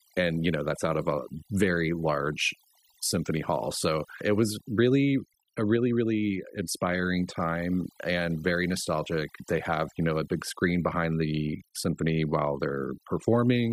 And, you know, that's out of a very large symphony hall. So it was really a really really inspiring time and very nostalgic they have you know a big screen behind the symphony while they're performing